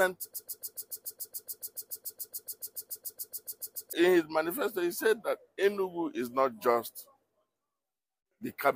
in his manifesto, he said that Enugu is not just the